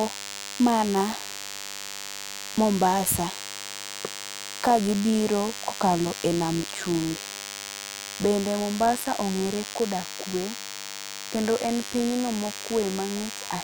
mana Mombasa, kagibiro kokalo e nam chumbi. Bende Mombasa ong'ere koda kwe. Kendo en pinyno mokwe mang'ich